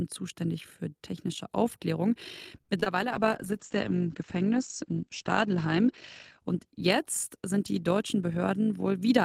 und zuständig für technische Aufklärung. Mittlerweile aber sitzt er im Gefängnis in Stadelheim. Und jetzt sind die deutschen Behörden wohl wieder